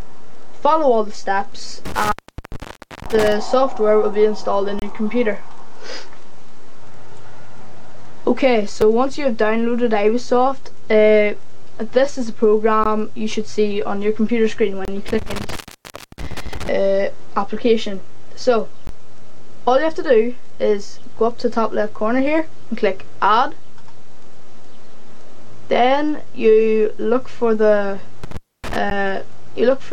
follow all the steps software will be installed in your computer okay so once you have downloaded iWisoft uh, this is a program you should see on your computer screen when you click uh, application so all you have to do is go up to the top left corner here and click add then you look for the uh, you look for